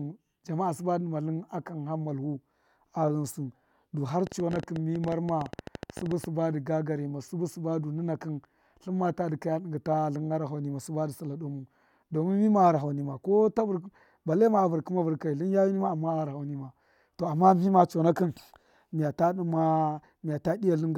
ja’a siba dṫ dṫma tlṫn a kam ha malu a ghṫnsṫ du har chonakṫ mi marma sṫbṫ sṫba dṫ gagareme sṫbṫ sṫbi du nunakṫn tlṫn ma tu dṫkaya dṫngṫ ta tlṫn gharaho nima sṫba dṫ sṫla doo mau domun mima gharaho mima ko ta vṫrkṫ balle ma a vṫrkṫ ma vṫrkai tlṫn yayu nima amma gharaho nima to amma mima chonakṫn miyata dṫma miya dṫya tlṫ